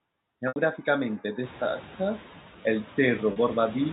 Geográficamente, destaca el cerro "Bobadilla"